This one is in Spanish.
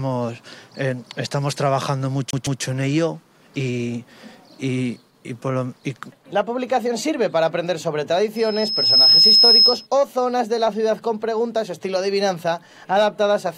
hemos, eh, estamos trabajando mucho en ello y, por La publicación sirve para aprender sobre tradiciones, personajes históricos o zonas de la ciudad con preguntas estilo adivinanza adaptadas a